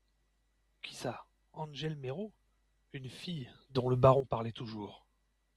Qui ça, Angèle Méraud ? Une fille, dont le baron parlait toujours.